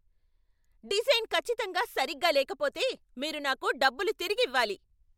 Design ఖచ్చితంగా సరిగ్గా లేకపోతే, మీరు నాకు డబ్బులు తిరిగివ్వాలి.